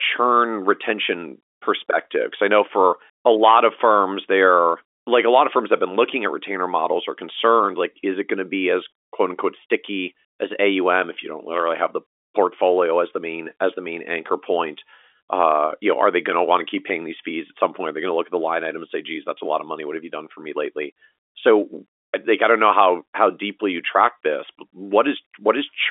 churn retention perspective? Because I know for a lot of firms, they're like a lot of firms have been looking at retainer models are concerned like, is it going to be as quote unquote sticky as AUM if you don't literally have the portfolio as the main as the main anchor point? Uh, you know, are they going to want to keep paying these fees at some point? Are they going to look at the line item and say, "Geez, that's a lot of money. What have you done for me lately?" So, like, I don't know how how deeply you track this, but what is what does